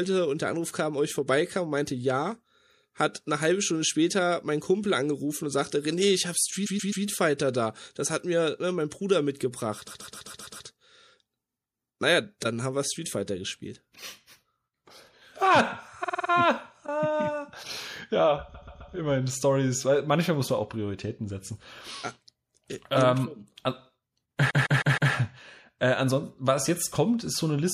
sollte und der Anruf kam, euch vorbeikam und meinte ja, hat eine halbe Stunde später mein Kumpel angerufen und sagte, René, ich habe Street Fighter da. Das hat mir ne, mein Bruder mitgebracht. Naja, dann haben wir Street Fighter gespielt. ja, immerhin Stories. Manchmal muss man auch Prioritäten setzen. Ah. Ähm, ähm, an, äh, ansonsten, was jetzt kommt, ist so eine